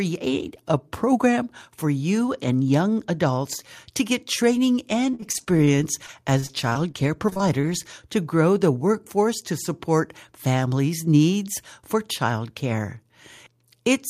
create a program for you and young adults to get training and experience as child care providers to grow the workforce to support families' needs for child care. It's